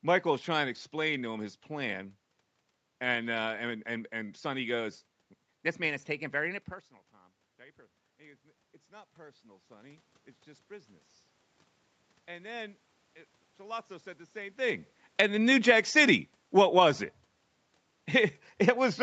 Michael is trying to explain to him his plan, and uh, and and and Sonny goes, "This man is taking very personal, Tom. Very personal." And he goes, "It's not personal, Sonny. It's just business." And then it, uh, Sollozzo said the same thing. And the New Jack City, what was it? It, it was